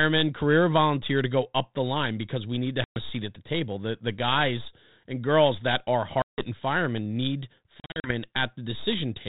firemen, career volunteer to go up the line because we need to a seat at the table. The the guys and girls that are hard hitting firemen need firemen at the decision